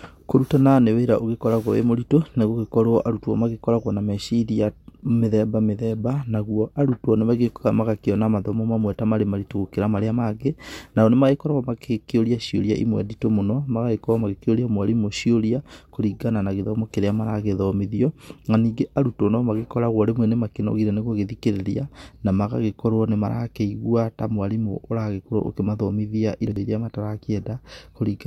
Kũrũtana nĩ wĩra ũgĩkoragwa wĩ mũrĩtu, na gũgĩkorwo arũtwo magĩkoragwo na meciria mĩtheba mĩtheba, naguo arũtwo nĩ magiũkaga magakĩona mathomo mamwe ta marĩ maritũ gũkĩra marĩa mangĩ, nao nĩmakoragwo magĩkĩũria ciuria imwe nditũ mũno magagĩkorwo magĩkĩũria mwarimũ ciũria kũringana na gĩthomo kĩrĩa maragĩthomithwo na ningĩ arũtwo magagĩkorwo nĩmakĩnogire nĩgũgĩthikĩriria na magagĩkorwo nĩ marakĩigua ta mwarimu ũragĩkorwo ũkĩmathomithia indo iria matara kĩenda kũringana